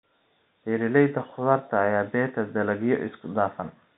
Beeralayda khudaarta ayaa beera dalagyo isku dhafan.